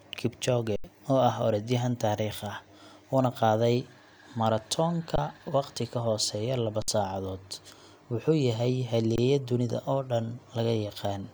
Kipchoge, oo ah orodyahan taariikhi ah, una qaaday maratoonka waqti ka hooseeya laba saacadood. Wuxuu yahay halyey dunida oo dhan laga yaqaan,